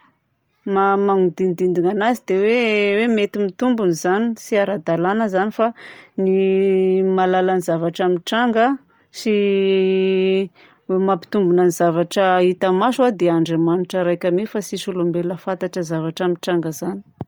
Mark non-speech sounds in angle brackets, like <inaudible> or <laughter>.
<hesitation> ma- manodidididina anazy dia hoe mety mitombina zany. Tsy ara-dalàna zany fa ny <hesitation> mahalala ny zavatra mitranga sy <hesitation> mampitombina ny zavatra hita maso a dia Andriamanitra raika mi fa tsisy olombelogna hahafantatra zavatra mitranga zany.